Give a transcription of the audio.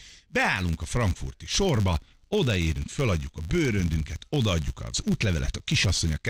Beállunk a frankfurti sorba, odaérünk, föladjuk a bőröndünket, odaadjuk az útlevelet, a kisasszony a